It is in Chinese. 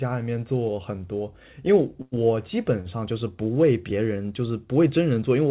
家里面做很多，因为我基本上就是不为别人，就是不为真人做，因为